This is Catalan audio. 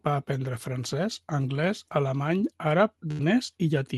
va aprendre francès, anglès, alemany, àrab, danès i llatí.